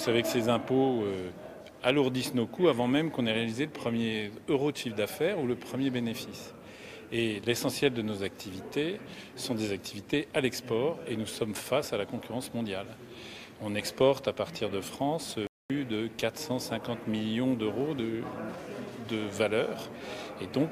savez que ces impôts... Euh, alourdissent nos coûts avant même qu'on ait réalisé le premier euro de chiffre d'affaires ou le premier bénéfice. Et l'essentiel de nos activités sont des activités à l'export et nous sommes face à la concurrence mondiale. On exporte à partir de France plus de 450 millions d'euros de, de, valeur. Et donc